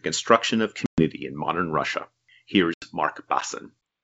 Construction of Community in Modern Russia. Here's Mark Bassin.